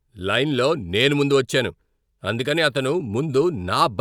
లైన్లో నేను ముందు వచ్చాను, అందుకని అతను ముందు నా